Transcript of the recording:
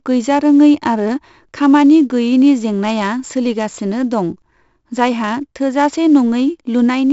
गैजारोङै आरो खामानि गैयैनि जेंनाया सोलिगासिनो दं, जायहा थोजासे नङै लुनायनि